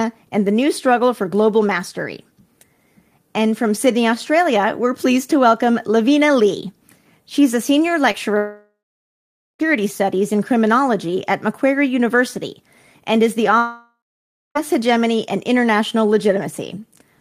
and the New Struggle for Global Mastery. And from Sydney, Australia, we're pleased to welcome Lavina Lee. She's a senior lecturer Security Studies in Criminology at Macquarie University and is the author U.S. Hegemony and International Legitimacy.